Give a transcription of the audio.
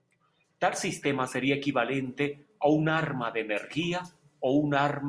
Tal sistema sería equivalente a un arma de energía o un arma